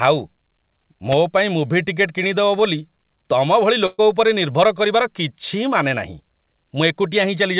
ଥାଉ! ମୋ' ପାଇଁ ମୁଭି ଟିକେଟ୍‌ କିଣିଦବ ବୋଲି ତମ ଭଳି ଲୋକ ଉପରେ ନିର୍ଭର କରିବାର କିଛି ମାନେ ନାହିଁ, ମୁଁ ଏକୁଟିଆ ହିଁ